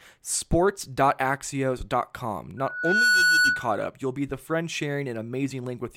Sports.axios.com. Not only will you be caught up, you'll be the friend sharing an amazing link with